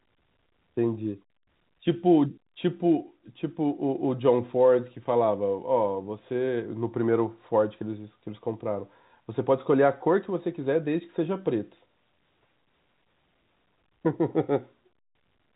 entendi. Tipo, tipo, tipo o, o John Ford que falava, ó, você, no primeiro Ford que eles, que eles compraram, você pode escolher a cor que você quiser desde que seja preto.